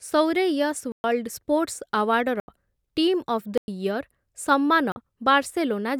ସୌରେୟସ୍ world sports ଆୱାର୍ଡ଼ର "team of the year" ସମ୍ମାନ Barcelona